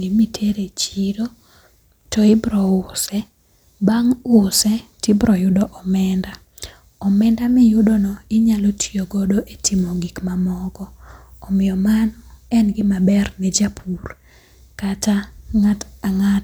mitere e chiro to ibro use, bang' use to ibiroyudo omenda, omenda miyudono inyalo tiyo godo e timo gik mamoko omiyo mano en gimaber ne japur kata nga't anga'ta